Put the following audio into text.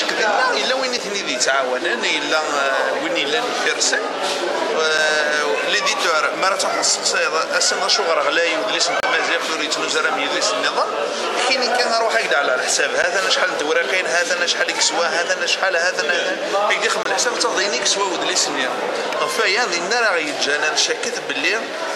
الا وين اثنين ذي تعاونن الا وين الا فرسن الذي تعرف ما راح تسقسيض اسن اشو غلاي ودليس مازال ثوري تنزر من يدليس النظام كاين كان روح هكذا على الحساب هذا انا شحال ندورا كاين هذا انا شحال يكسوا هذا انا شحال هذا انا هكذا يخدم الحساب تضيني كسوا ودليس النظام فيا ذينا يعني راه يتجانا شاكت باللي